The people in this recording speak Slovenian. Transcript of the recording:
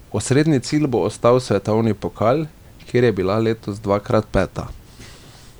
Osrednji cilj bo ostal svetovni pokal, kjer je bila letos dvakrat peta.